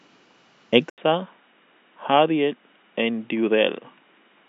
Exa Harriette and Durrell